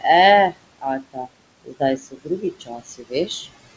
Eh, ata, zdaj so drugi časi, veš.